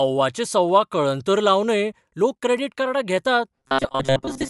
अव्वाच्या सव्वा कळंतर लावनय लोक क्रेडिट कार्डां घेतात ताचें अजापच दिसता